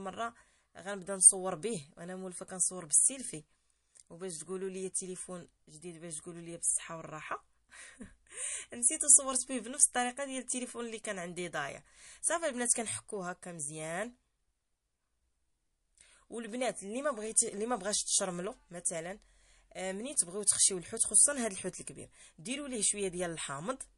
مره غنبدا نصور به وانا مولفه كنصور بالسيلفي وباش تقولوا لي تليفون جديد باش تقولوا لي بالصحه والراحه نسيت صورت به بنفس الطريقه ديال التليفون اللي كان عندي ضايع صافي البنات كنحكو هكا مزيان والبنات اللي ما بغيتي اللي ما بغاش تشرملو مثلا آه، منين تبغيو تخشيو الحوت خصوصا هذا الحوت الكبير ديروا ليه شويه ديال الحامض